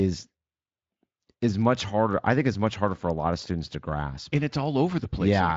is is much harder. I think it's much harder for a lot of students to grasp, and it's all over the place yeah, in